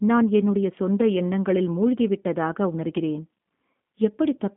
"நான் என்னுடைய சொந்த எண்ணங்களில் மூழ்கிவிட்டதாக உணர்கிறேன். எப்படித்